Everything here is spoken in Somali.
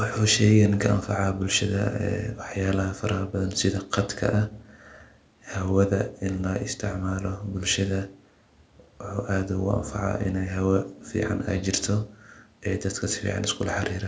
Waxuu sheygan ka anfacaa bulshada waxyaalaha farax badan sida qatka ah, hawada in loo isticmaalayo bulshada. Waxuu aad ugu anfacaa inay hawo fiican ay jirto dadka si ficaan usku la hariiraan.